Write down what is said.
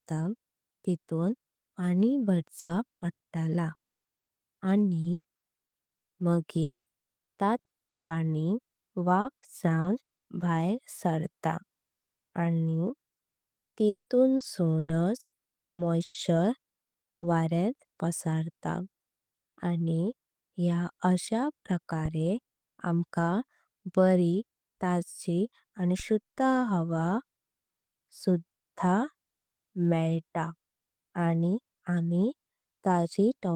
तेतून पाणी भरचें पडतला आनी मगेर तात पाणी वाफ। जाऊन भायर सरता आनी तेतुनसुनाच मोइस्टर। वर्यां पसरता आनी या अश्या प्रकारे आमका बारी। ताजी आनी शुध हवा मेळता।